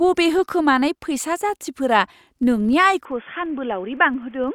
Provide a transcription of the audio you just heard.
बबे होखोमानाय फैसा जाथिफोरा नोंनि आयखौ सानबोलावरि बांहोदों?